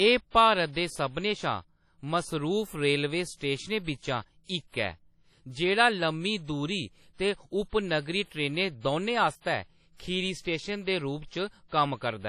एह्‌‌ भारत दे सभनें शा मसरूफ रेलवे स्टेशनें बिच्चा इक ऐ, जेह्‌‌ड़ा लम्मी दूरी ते उपनगरी ट्रेनें दौनें आस्तै खीरी स्टेशन दे रूप च कम्म करदा